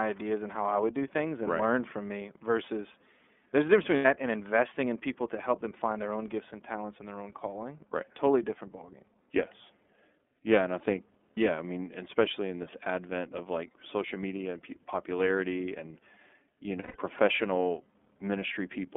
ideas and how I would do things and right. learn from me versus there's a difference between that and investing in people to help them find their own gifts and talents and their own calling. Right. Totally different ballgame. Yes. Yeah, and I think yeah, I mean, especially in this advent of like social media and popularity and you professional ministry people,